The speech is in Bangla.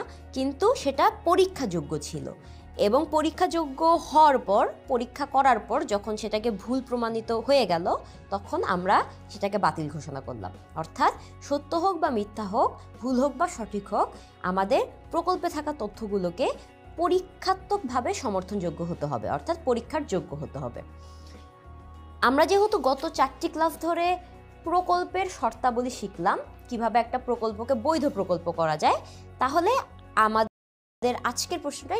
কিন্তু সেটা পরীক্ষাযোগ্য ছিল এবং পরীক্ষাযোগ্য হওয়ার পর পরীক্ষা করার পর যখন সেটাকে ভুল প্রমাণিত হয়ে গেল তখন আমরা সেটাকে বাতিল ঘোষণা করলাম অর্থাৎ সত্য হোক বা মিথ্যা হোক ভুল হোক বা সঠিক হোক আমাদের প্রকল্পে থাকা তথ্যগুলোকে পরীক্ষাত্মকভাবে সমর্থনযোগ্য হতে হবে অর্থাৎ পরীক্ষার যোগ্য হতে হবে আমরা যেহেতু গত চারটি ক্লাস ধরে প্রকল্পের শর্তাবলী শিখলাম কিভাবে একটা প্রকল্পকে বৈধ প্রকল্প করা যায় তাহলে আমাদের আজকের প্রশ্নটা